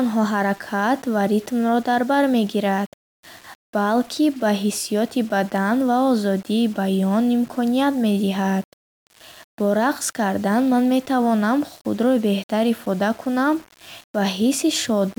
танҳо ҳаракат ва ритмро дарбар мегирад, балки ба ҳиссиёти бадан ва озодии баён имконият медиҳад. Бо рақс кардан ман метавонам худро беҳтар ифода кунам ва ҳисси